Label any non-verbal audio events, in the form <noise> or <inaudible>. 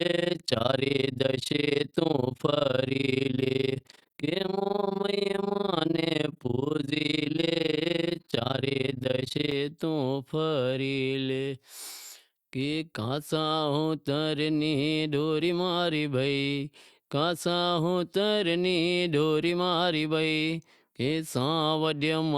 <unintelligible>